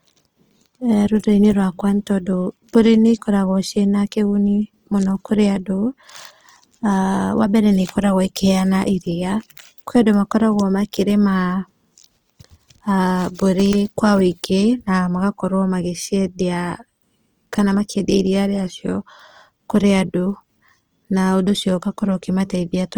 rũrĩrĩ-inĩ rwakwa nĩtondũ mbũri nĩikoragwo ciĩna kĩguni mũno kũrĩ andũ. Wa mbere nĩĩkoragwo ĩkĩheana iria, kwĩ andũ makoragwo makĩrĩma mbũri kwa wĩingĩ na magakorwo magĩciendia kana makĩendia iria rĩacio kũrĩ andũ, na ũndũ ũcio ũgakorwo ũkĩmateithia